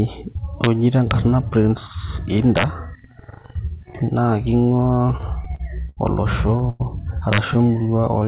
oji te enkarana Prince Indah naa king'uaa olosho arashu emurua